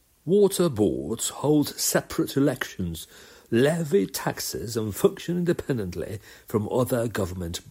Water boards hold separate elections, levy taxes, and function independently from other government